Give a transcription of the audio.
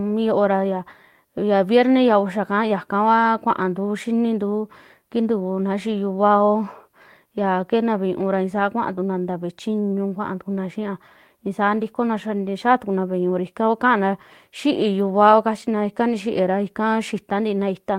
mi yo'o ra, ya vierne ya u'uxa ka yakakuaa kuantuu xinintu kintuuna xii yuvaao, ya keena ve'e ñiu'u ya isaa kuaana nta ve'e chiñuu, kuaatukuna xiiaa i'i saa ntikona xa ntixaa tukuna ve'e ñiu'u ikaku kaana xi'ii yiuvao kachina, ika nixi'iira, ika xiita ntiina ita'a